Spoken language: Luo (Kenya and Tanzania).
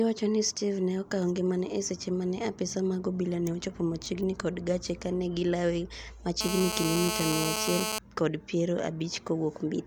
giwacho ni Steve ne okawo ngimane eseche mane apisa mag Obila ne ochope machiegni kor gache kane gilawe machiegni kilimita mia chiel kod piero abich kowuok Mbita